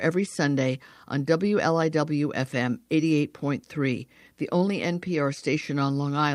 every Sunday on WLIW FM 88.3, the only NPR station on Long